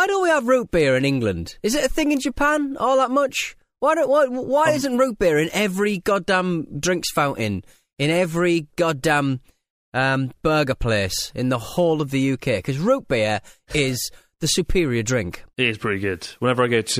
don't we have root beer in England? Is it a thing in Japan all that much? Why don't why, why um, isn't root beer in every goddamn drinks fountain in every goddamn um, burger place in the whole of the UK because root beer is the superior drink. It is pretty good. Whenever I go